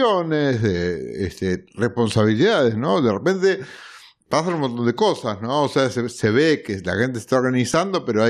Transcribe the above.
decisiones, de este, responsabilidades, ¿no? De repente pasan un montón de cosas, ¿no? O sea, se, ve que la gente está organizando, pero hay